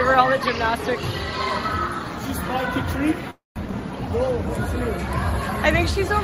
were all at gymnastics. She's by Katrine? No, I think she's over